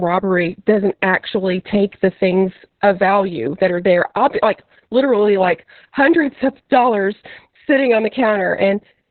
robbery doesn't actually take the things of value that are there obvi- like literally like hundreds of dollars sitting on the counter and